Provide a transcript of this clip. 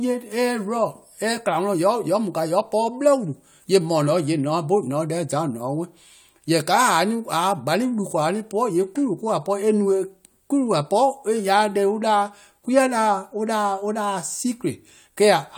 or 'ble :wlu, :yee' :mor :or :dhe-a dih 'do or 'bhun deh or za-' :yee' an 'worn-dih. :yee' :ka :a se-a wlu 'sluh 'ble :a 'ye-a po :yee' 'kwi-wlu mo-: :a po, :yee' 'kwi-wlu :a po-a, eh ya 'de deh an 'da-dih 'kwi-a 'da-dih-a secrete